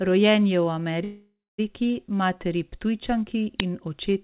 Rojen je v Ameriki, materi Ptujčanki in očetu